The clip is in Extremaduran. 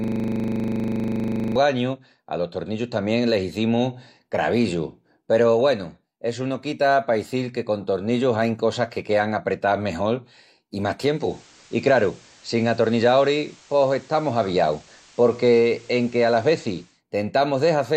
ogañu alos tornillus tamién les izimus cravillus. Peru, güenu, essu no quita pa izil que con tornillus ain cosas que quean apretás mejol i más tiempu. I craru, sin atornillaoris, pos estamus aviaus, porque enque alas vezis tentamus de